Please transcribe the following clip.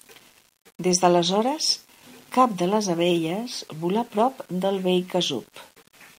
Des d'aleshores, cap de les abelles volà prop del vell casup.